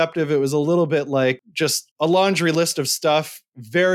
deceptive. It was a little bit like just a laundry list of stuff, very